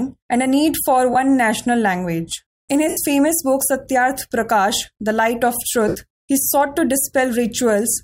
and a need for one national language. In his famous book Satyarth Prakash, The Light of Truth, he sought to dispel rituals,